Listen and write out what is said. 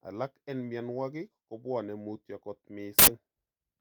Alak en mionwokik kopwane mutyo kot missing.